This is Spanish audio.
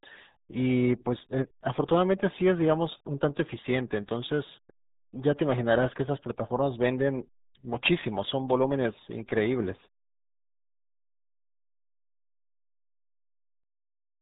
Y pues eh, afortunadamente así es, digamos, un tanto eficiente. Entonces, ya te imaginarás que esas plataformas venden muchísimo, son volúmenes increíbles.